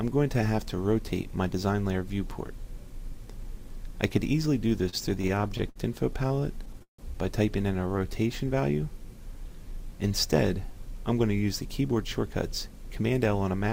I'm going to have to rotate my design layer viewport. I could easily do this through the object info palette by typing in a rotation value. Instead, I'm going to use the keyboard shortcuts Command L on a Mac